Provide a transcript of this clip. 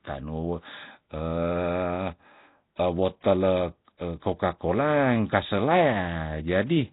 tanowe ewotelek koka kola engkasela ya jadi